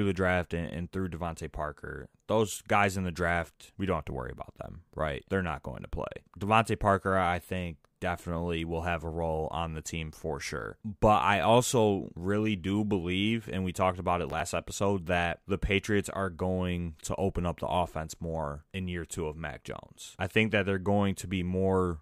the draft and, and through DeVante Parker, those guys in the draft, we don't have to worry about them, right? They're not going to play. DeVante Parker, I think, definitely will have a role on the team for sure. But I also really do believe, and we talked about it last episode, that the Patriots are going to open up the offense more in year two of Mac Jones. I think that they're going to be more